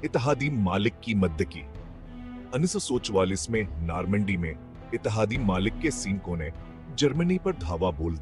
इतिहादी मालिक की मदद की उन्नीस में नारमंडी में इतिहादी मालिक के सीनको ने जर्मनी पर धावा बोल